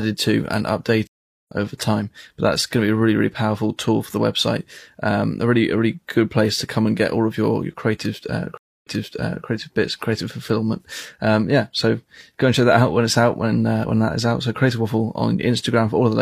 added to and updated over time. But that's going to be a really, really powerful tool for the website. Um, a really, a really good place to come and get all of your your creative, uh, creative bits, creative fulfillment. Um, yeah, so go and check that out when it's out when uh, when that is out. So Creative Waffle on Instagram for all the